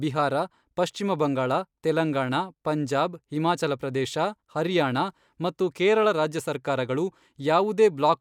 ಬಿಹಾರ, ಪಶ್ಚಿಮಬಂಗಾಳ, ತೆಲಂಗಾಣ, ಪಂಜಾಬ್, ಹಿಮಾಚಲಪ್ರದೇಶ, ಹರಿಯಾಣ ಮತ್ತು ಕೇರಳರಾಜ್ಯ ಸರ್ಕಾರಗಳು ಯಾವುದೇ